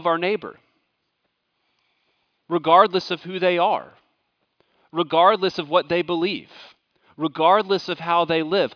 our neighbor, regardless of who they are, regardless of what they believe regardless of how they live.